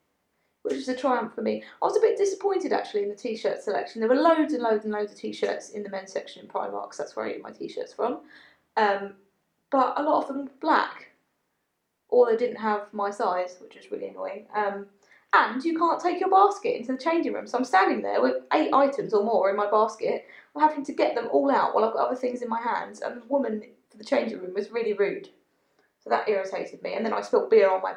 which was a triumph for me. I was a bit disappointed actually in the t-shirt selection. There were loads and loads and loads of t-shirts in the men's section in Primark, so that's where I get my t-shirts from. Um, but a lot of them were black, or they didn't have my size, which was really annoying. Um, and you can't take your basket into the changing room, so I'm standing there with eight items or more in my basket, having to get them all out while I've got other things in my hands. And the woman for the changing room was really rude, so that irritated me. And then I spilled beer on my